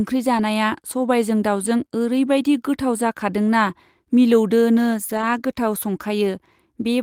ओंख्रि जानाया सबायजों दाउजों ओरैबायदि गोथाव जाखादोंना मिलौदोनो जा गोथाव संखायो बे